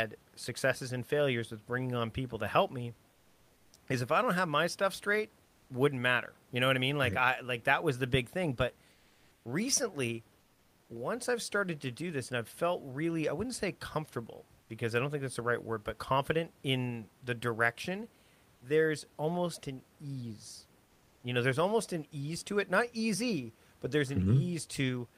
successes and failures with bringing on people to help me. Is if I don't have my stuff straight, wouldn't matter. You know what I mean? Like right. I like that was the big thing. But recently, once I've started to do this and I've felt really, I wouldn't say comfortable because I don't think that's the right word, but confident in the direction, there's almost an ease you know, there's almost an ease to it, not easy, but there's an mm-hmm. ease to,